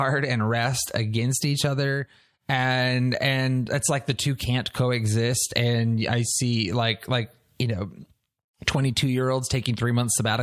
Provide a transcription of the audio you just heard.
hard and rest against each other and and it's like the two can't coexist and i see like like you know 22 year olds taking three month sabbaticals